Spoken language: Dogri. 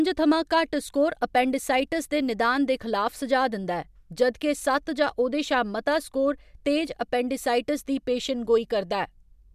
थमां घट्ट स्कोर एपेंडिसाइटिस दे निदान दे खिलाफ सुझाऽ दिंदा ऐ, जद्के सत्त जां ओह्दे शा मता स्कोर तेज एपेंडिसाइटिस दी पेशेनगोही करदा ऐ।